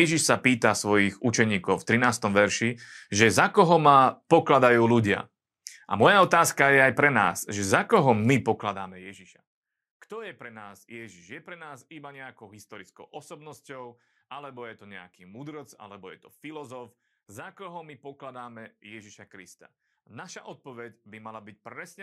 Ježiš sa pýta svojich učeníkov v 13. verši, že za koho ma pokladajú ľudia. A moja otázka je aj pre nás, že za koho my pokladáme Ježiša. Kto je pre nás Ježiš? Je pre nás iba nejakou historickou osobnosťou, alebo je to nejaký mudroc, alebo je to filozof, za koho my pokladáme Ježiša Krista. Naša odpoveď by mala byť presne